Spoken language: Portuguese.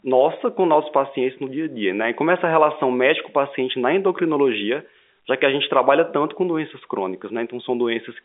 nossa com nossos pacientes no dia a dia, né? E como é essa relação médico-paciente na endocrinologia, já que a gente trabalha tanto com doenças crônicas, né? Então são doenças